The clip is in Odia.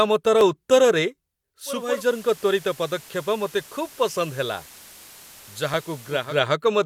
ମତାମତର ଉତ୍ତରରେ ସୁପରଭାଇଜରଙ୍କ ତ୍ୱରିତ ପଦକ୍ଷେପ ମୋତେ ଖୁବ୍ ପସନ୍ଦ ହେଲା, ଯାହାକୁ ଗ୍ରାହକ